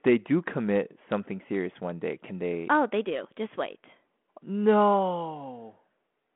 they do commit something serious one day, can they? Oh, they do. Just wait. No